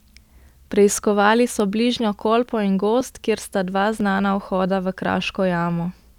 Preiskovali so bližnjo Kolpo in gozd, kjer sta dva znana vhoda v kraško jamo.